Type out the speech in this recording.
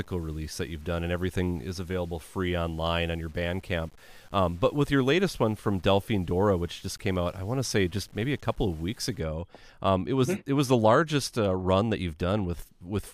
release that you've done, and everything is available free online on your Bandcamp. Um, but with your latest one from Delphine Dora, which just came out, I want to say just maybe a couple of weeks ago, um, it was mm-hmm. it was the largest uh, run that you've done with with